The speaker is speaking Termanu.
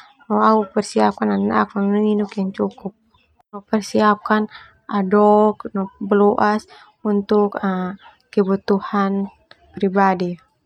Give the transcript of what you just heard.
ho au persiapkan nanaak no nininuk yang cukup, no persiapkan adok no boloas untuk kebutuhan pribadi.